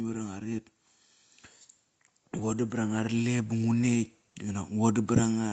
Memar iva ngu ret ngu vodam bra nga rle ba ngu netk. Unak ngu vodapranga